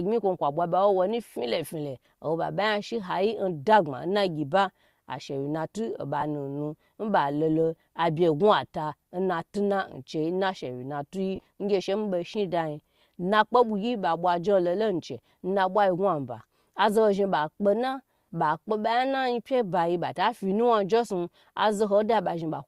okwo wowo nu file file agye baba ya shiha dagba nnagyiba shiwi natu nba numu nba lolo abye gwa ta nnatina ncheyi na shewo natiyi ngye shemi bu sheda yi nakpe bugyi ba bwa jon lolonu che nna bwa ya gwa ba azoho yin ba kpe na ba kpa baya na bata fi nuwa njesu azohoda ba zhi ba